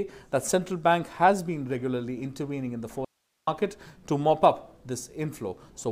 that central bank has been regularly intervening in the forex market to mop up this inflow. So